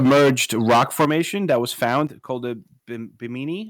submerged rock formation that was found called the Bimini